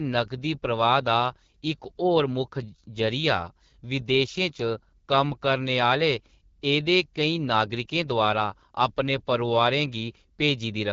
नगदी प्रवाह् दा इक होर मुक्ख जरीया विदेशें च कम्म करने आह्‌ले एह्दे केईं नागरिकें द्वारा अपने परोआरें गी भेजी दी